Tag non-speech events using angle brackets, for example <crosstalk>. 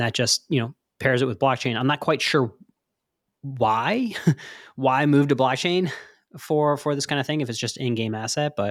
that just you know pairs it with blockchain. I'm not quite sure why <laughs> why move to blockchain for for this kind of thing if it's just in game asset, but